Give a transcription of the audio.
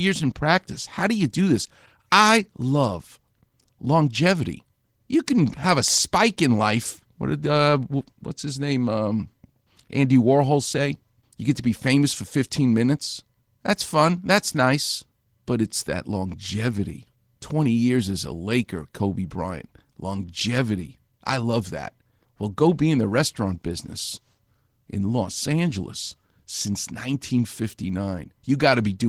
years in practice. How do you do this? I love longevity. You can have a spike in life what did uh, what's his name? Um, Andy Warhol say? You get to be famous for 15 minutes. That's fun. That's nice. But it's that longevity. 20 years as a Laker, Kobe Bryant. Longevity. I love that. Well, go be in the restaurant business in Los Angeles since 1959. You got to be doing